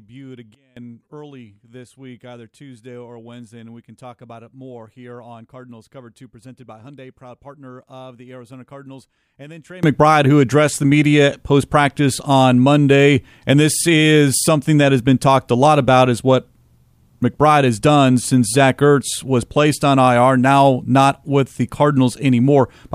debuted again early this week, either Tuesday or Wednesday, and we can talk about it more here on Cardinals Cover 2, presented by Hyundai, proud partner of the Arizona Cardinals. And then Trey McBride, who addressed the media post practice on Monday. And this is something that has been talked a lot about, is what McBride has done since Zach Ertz was placed on IR, now not with the Cardinals anymore.